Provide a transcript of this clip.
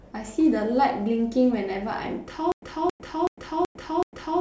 I see the light blinking whenever I'm